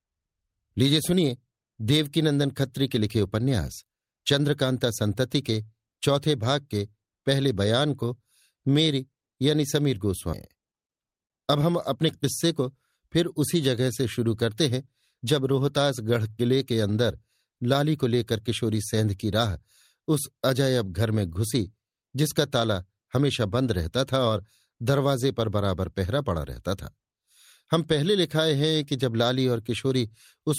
लीजिए सुनिए देवकीनंदन खत्री के लिखे उपन्यास चंद्रकांता संतति के चौथे भाग के पहले बयान को मेरी यानी समीर गोस्वामी में अब हम अपने किस्से को फिर उसी जगह से शुरू करते हैं जब रोहतासगढ़ किले के अंदर लाली को लेकर किशोरी सेंध की राह उस अजायब घर में घुसी जिसका ताला हमेशा बंद रहता था और दरवाजे पर बराबर पहरा पड़ा रहता था हम पहले लिखाए हैं कि जब लाली और किशोरी उस